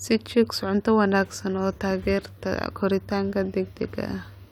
Sii chicks cunto wanaagsan oo taageerta koritaanka degdega ah.